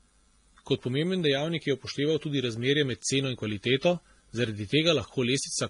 Kot pomemben dejavnik je upošteval tudi razmerje med ceno in kvaliteto: "Zaradi tega lahko lestvica